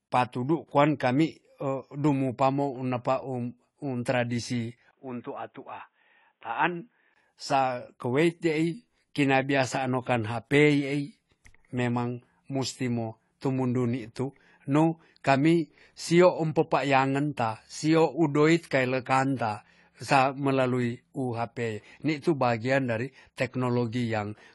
pakudu kuan kami e dungu pamou u napa un-untradisi untuk atu ah taan sa kowet de ei kina biasa nkan hp i ei memang musti mo tumunduni tu nou kami sio um pupayen ta sio udowit kele kanta sa melalui u hp ni tu bagian dari teknologi yang